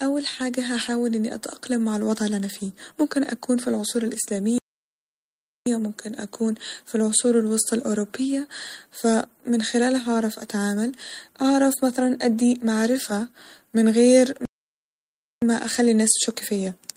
أول حاجة هحاول إني أتأقلم مع الوضع اللي أنا فيه ، ممكن أكون في العصور الإسلامية ممكن أكون في العصور الوسطى الأوروبية ف من خلال هعرف أتعامل ، اعرف مثلا ادي معرفة من غير ما اخلى الناس تشك فيا ،